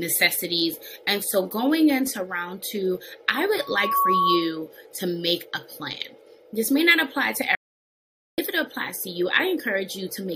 necessities. And so, going into round two, I would like for you to make a plan. This may not apply to if it applies to you, I encourage you to make